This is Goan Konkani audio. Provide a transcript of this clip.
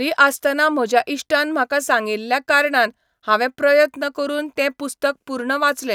आसतना म्हज्या इश्टान म्हाका सांगिल्ल्या कारणान हांवें प्रयत्न करून तें पुस्तक पूर्ण वाचलें.